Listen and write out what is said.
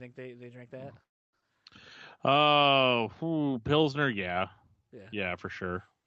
think they they drink that? Oh, uh, Pilsner, yeah. yeah, yeah, for sure.